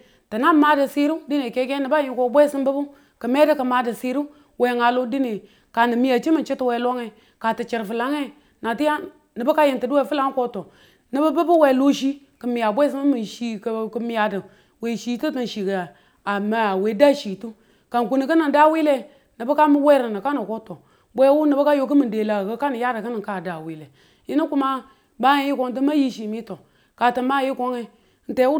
ti nan madu siru dine keke niba yiko bwesumbubu ki medu ki madu siru weng a lo dine ka nimin chitu we longe ka ti chir flange na tiyan nibu kang yintudu we flangu ko to nibubu we lo chi kang miya bwesimu ki chi ki miyadu we chitu nan chi ng a ma we da chitu ka ko kinin da wuyile nibu ka wernu nibu kano ko bwe wu nibu ka yo kimin dilakiku kanin yadu kini ka da wuyile yinu yikotu mang yi chi mi ka ti ma yiko n